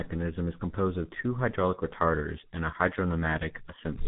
mechanism is composed of two hydraulic retarders and a hydropneumatic assembly.